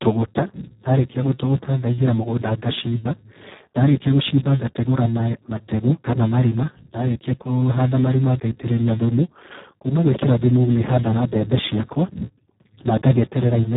gũtũgũta, ndarĩkia gũtũgũta ngaingĩra mũgũnda ngacimba. Ndarĩkia gũcimba ngategũra ma mategũ kana marima, ndarĩkia kũũhanda marima ngaitĩrĩria thumu. Kuma gwĩkĩra thumu nĩhandaga mbembe ciakwa, na ngagĩeterera imere,